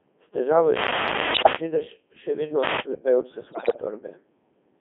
S težavo je stopila na sedež, še vedno oklepajoč se svoje torbe.